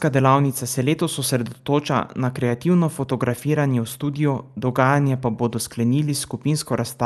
delavnica se letos osredotoča na kreativno fotografiranje v studiu, dogajanje pa bodo sklenili s skupinsko razstavo